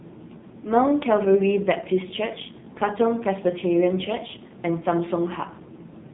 Mount Calvary Baptist Church Katong Presbyterian Church and Samsung Hub